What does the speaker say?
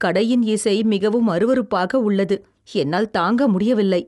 கடையின் இசை மிகவும் அருவருப்பாக உள்ளது , என்னால் தாங்க முடியவில்லை.